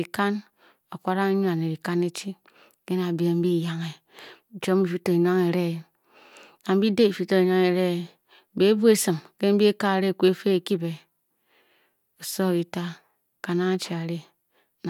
lekan ba ava la man lekan ne chi are bem be yange chom ge fofor kewang eleh nabe de bafe awanye e key ba buvasin kembi ekagale ekebe osowor etah kan archi olina